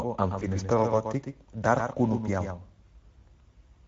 amb finestral gòtic d'arc conopial.